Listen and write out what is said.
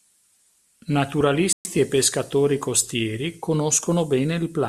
Naturalisti e pescatori costieri conoscono bene il